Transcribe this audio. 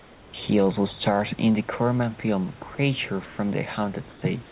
He also starred in the Corman film "Creature From the Haunted Sea".